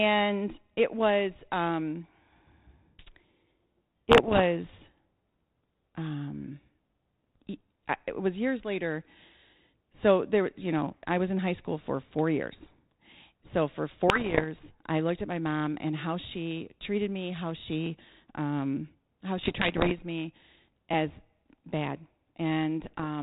And it was, um, it was um, uh, it was years later so there, you know, I was in high school for four years. So for four years, I looked at my mom and how she treated me, how she, um, how she tried to raise me, as bad. And um,